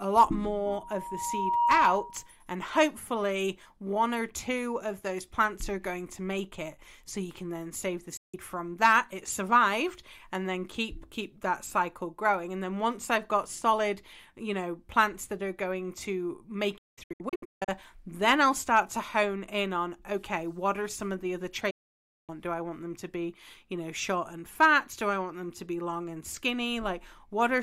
a lot more of the seed out and hopefully one or two of those plants are going to make it so you can then save the seed from that it survived and then keep keep that cycle growing and then once i've got solid you know plants that are going to make it through winter then i'll start to hone in on okay what are some of the other traits want do i want them to be you know short and fat do i want them to be long and skinny like what are